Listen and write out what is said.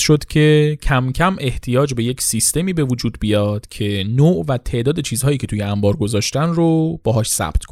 شد که کم کم احتیاج به یک سیستمی به وجود بیاد که نوع و تعداد چیزهایی که توی انبار گذاشتن رو باهاش ثبت